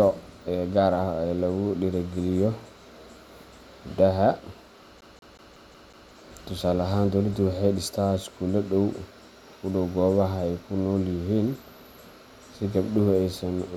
ee gaar ah oo lagu dhiirrigeliyo gabdhaha. Tusaale ahaan, dowladdu waxay dhistaa iskuullo u dhow goobaha ay ku nool yihiin si gabdhuhu aysan